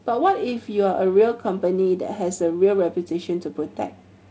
but what if you are a real company that has a real reputation to protect